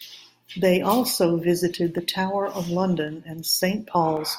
They also visited the Tower of London and Saint Paul's